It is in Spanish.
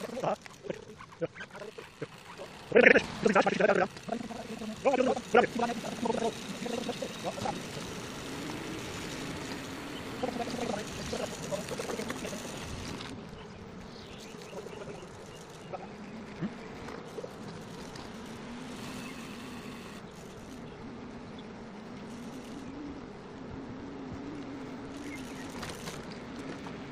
¡Vamos!